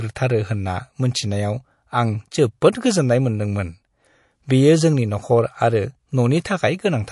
नायग्रोथारो होन्ना मोन्थिनायाव आं जोबोद गोजोन्नाय मोनदोंमोन। बेयो जोंनि नखर आरो न'नि थाखाय गोनांथार।